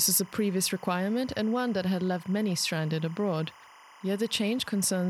is a previous requirement and one that had left many stranded abroad. The other change concerns